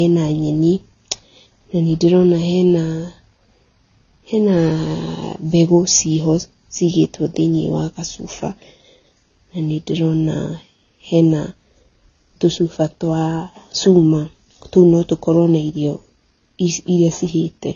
hena nyeni. Na nĩndĩrona hena, hena mbegũ ciĩho, cigĩtwo thĩini wa gacuba, na nĩndĩrona hena na tucuba twa Chuma ,tũu no tũkorwo na irio iria cihiĩĩte.